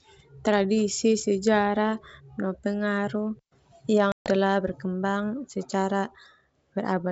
tradisi, sejarah no pengaruh yang telah berkembang secara